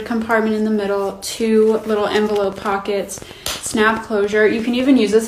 compartment in the middle, two little envelope pockets, snap closure. You can even use this